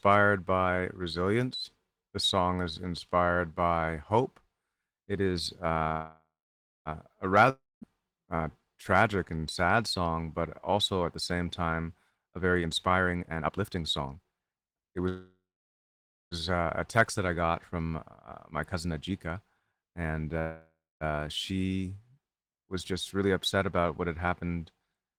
inspired by resilience. The song is inspired by hope. It is uh, a rather uh, tragic and sad song, but also at the same time a very inspiring and uplifting song. It was uh, a text that I got from uh, my cousin Ajika, and uh, she was just really upset about what had happened uh, in Kamloops, and certainly